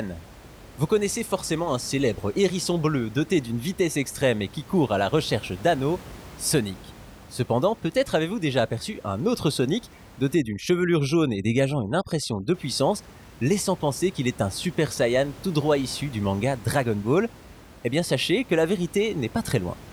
Vous connaissez forcément un célèbre hérisson bleu doté d'une vitesse extrême et qui court à la recherche d'anneaux, Sonic. Cependant, peut-être avez-vous déjà aperçu un autre Sonic doté d'une chevelure jaune et dégageant une impression de puissance, laissant penser qu'il est un Super Saiyan tout droit issu du manga Dragon Ball. Eh bien sachez que la vérité n'est pas très loin.